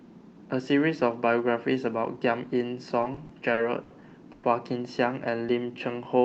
a series of biographies about Giam Yean Song Gerald Phua Kin Siang and Lim Cheng Hoe